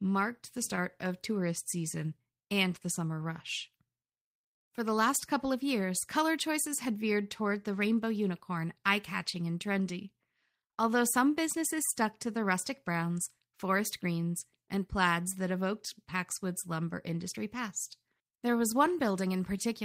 marked the start of tourist season and the summer rush. For the last couple of years, color choices had veered toward the rainbow unicorn, eye catching and trendy. Although some businesses stuck to the rustic browns, forest greens, and plaids that evoked Paxwood's lumber industry past. There was one building in particular